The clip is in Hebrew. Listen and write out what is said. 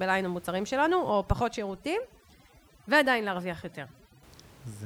בליין המוצרים שלנו, או פחות שירותים, ועדיין להרוויח יותר. זה